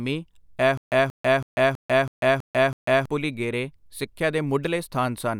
ਐਹੋਲ, ਪੁਲਿਗੇਰੇ ਸਿੱਖਿਆ ਦੇ ਮੁਢਲੇ ਸਥਾਨ ਸਨ।